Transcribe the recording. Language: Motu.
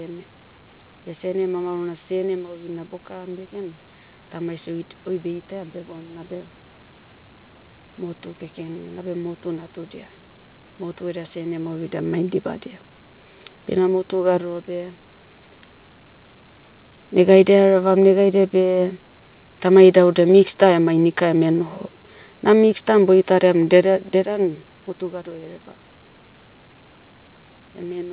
sene, beh sene mamaruna sene maurina bokaram negenai, tamai seh oid- oi beitaiam begoum nabe, motu keken na, nabe motu natudia. Motu edia sene mauridia mai dibadia. Beh ina motu gado beh, negaidia aherevam negaidia beh, tamai idauda mix ta ema inika eme noho. Na mix dan boitadiam diede- die dan, motu gado herevam. Eme